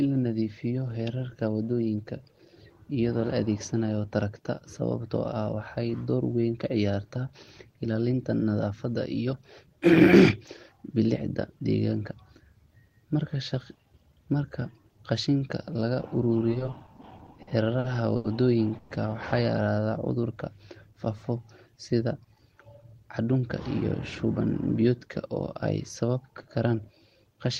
in la nadiifiyo hareeraha waddooyinka iyadoo la adeegsanayo traktor sababtoo ah waxay door weyn ka ciyaartaa ilaalinta nadaafadda iyo bilicda deegaanka. Marka qashinka laga ururiyo hareeraha waddooyinka, waxaa yaraada cudurrada faafa sida daacuunka iyo shuban biyoodka oo ay sababi karaan